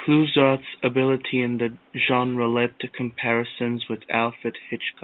Clouzot's ability in the genre led to comparisons with Alfred Hitchcock.